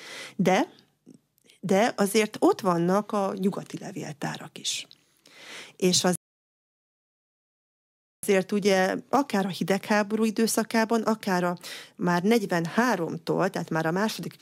De, de azért ott vannak a nyugati levéltárak is és azért ugye akár a hidegháború időszakában, akár a már 43-tól, tehát már a második